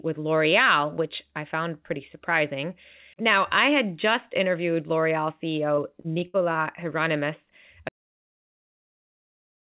with L'Oreal, which I found pretty surprising. Now, I had just interviewed L'Oreal CEO Nicolas Hieronimus a